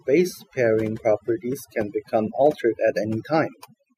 base-pairing properties can become altered at any time.